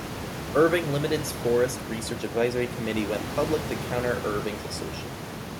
Irving Limited's forest research advisory committee went public to counter Irving's assertion.